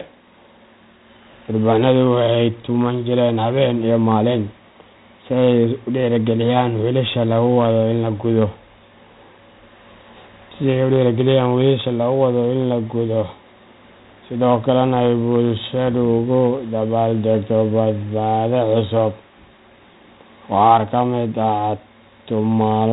durbaanadu waxay tuman jireen habeen iyo maalin si ay u dhiirrigeliyaan wiilasha lagu wado in la gudo, sidoo kalena ay bulshadu ugu dabaaldegto badhaadhe cusub. Qaar ka mid ah tumaaladu